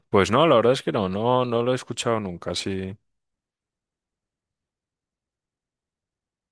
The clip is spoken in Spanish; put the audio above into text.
Pues no, la verdad es que no, no, no lo he escuchado nunca, sí.